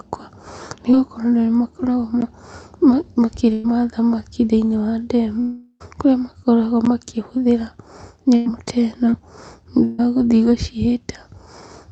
rwakwa, nĩgũkorwo andũ nĩmakoragwo makĩrĩma thamaki thĩinĩ wa ndemu, kũrĩa makoragwo makĩhũthĩra nyamũ ta ĩno, nĩũndũ wagũthiĩ gũcihĩta,